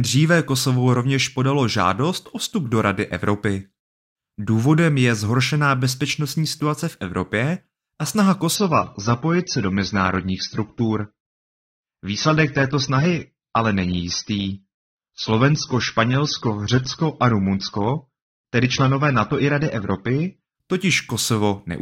dříve Kosovo rovněž podalo žádost o vstup do Rady Evropy. Důvodem je zhoršená bezpečnostní situace v Evropě a snaha Kosova zapojit se do mezinárodních struktur. Výsledek této snahy ale není jistý. Slovensko, Španělsko, Řecko a Rumunsko, tedy členové NATO i Rady Evropy, totiž Kosovo